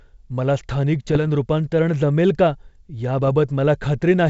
मला स्थानिक चलन रूपांतरण जमेल का याबाबत मला खात्री